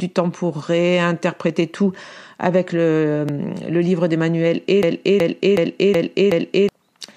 du temps pour réinterpréter tout avec le, le livre d'Emmanuel et